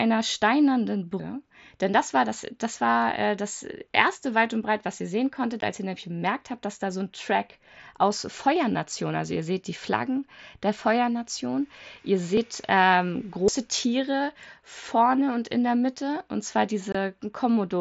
einer steinernen Brücke. Denn das war das, das war äh, das erste weit und breit, was ihr sehen konntet, als ihr nämlich gemerkt habt, dass da so ein Track aus Feuernation, also ihr seht die Flaggen der Feuernation, ihr seht ähm, große Tiere vorne und in der Mitte, und zwar diese